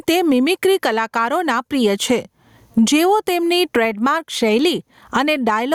તે મિમિક્રી કલાકારોના પ્રિય છે, જેઓ તેમની ટ્રેડમાર્ક શૈલી અને ડાયલોગ